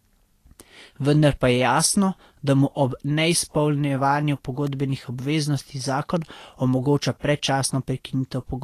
Vendar pa je jasno, da mu ob neizpolnjevanju pogodbenih obveznosti zakon omogoča predčasno prekinitev